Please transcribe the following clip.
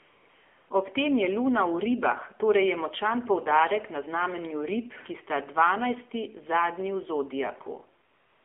Ob tem je Luna v Ribah, torej je močan poudarek na znamenju rib, ki sta dvanajsti, zadnji v zodiaku.